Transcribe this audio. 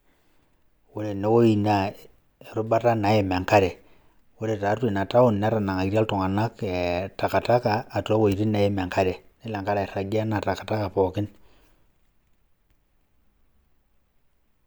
ore ene wueji naa erubata naim Enk'are ore ene wueji netanang'akitia iltung'anak taka taka atwa ewujitin neim enk'are nelo enk'are airragie ena taka taka pookin